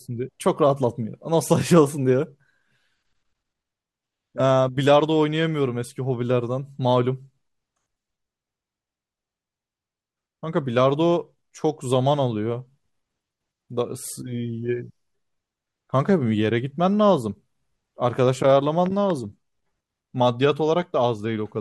olsun diye çok rahatlatmıyor nostalji olsun diye. Ee, bilardo oynayamıyorum eski hobilerden malum. Kanka bilardo çok zaman alıyor. Da, s- y- kanka bir yere gitmen lazım. Arkadaş ayarlaman lazım. Maddiyat olarak da az değil o